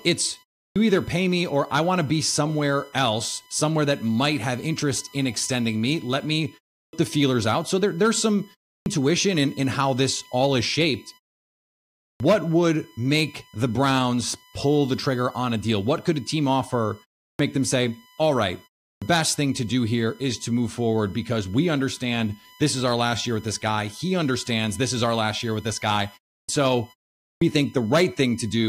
it's you either pay me or I want to be somewhere else, somewhere that might have interest in extending me. Let me put the feelers out. So there, there's some intuition in, in how this all is shaped what would make the Browns pull the trigger on a deal? What could a team offer make them say, all right, best thing to do here is to move forward because we understand this is our last year with this guy. He understands this is our last year with this guy. And so we think the right thing to do